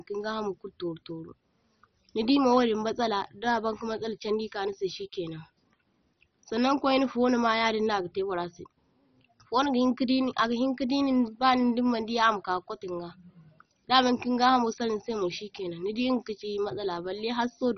kin gahamu kulu torutoru, ni dimo wadin masala da ban ka masala chandi ka shikenaŋ, sannan kwanay fono ma ya dinno aga tai burrasai fono gahin kadinin a’gahiŋ gadinin badinimaŋ diya amaka ka kwato niga, da ban kin gahamo saranisay mo shikenaŋ nidi inga kachi masala ballay halsaho